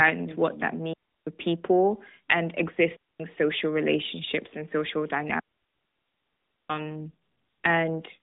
and what that mm-hmm. means people and existing social relationships and social dynamics. Um, and